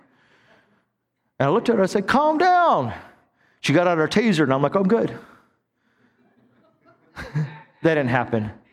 I looked at her. I said, Calm down. She got out her taser, and I'm like, I'm good. that didn't happen.